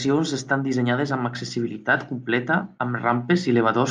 instal·lacions estan dissenyades amb accessibilitat completa amb rampes i elevadors